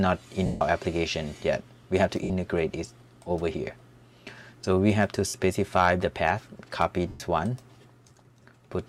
not in our application yet. We have to integrate it over here. So we have to specify the path, copy this one, put